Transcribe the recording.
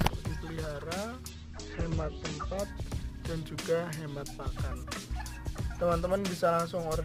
dipelihara hemat tempat dan juga hemat pakan teman-teman bisa langsung order